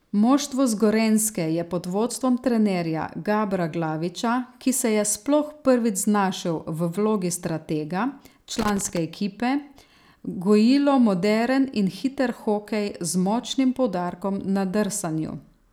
Moštvo z Gorenjske je pod vodstvom trenerja Gabra Glaviča, ki se je sploh prvič znašel v vlogi stratega članske ekipe, gojilo moderen in hiter hokej, z močnim poudarkom na drsanju.